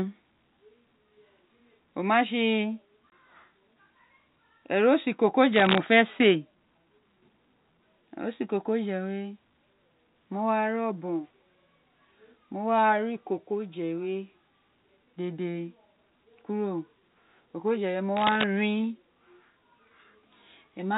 o matsi eroso i kokodie mofe slee eroso jko kodie we mo wa re bon mo wa ri iko kodie we dédè keno ikso ko die mo wa rin emi ma